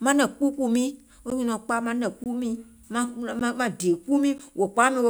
manɛ̀ŋ kpuukpùù miiŋ, wo nyùnɔ̀ɔŋ kpaa manɛ̀ŋ kpuu miiŋ maŋ dèè kpuu miiŋ wò kpȧiŋ nɔŋ wo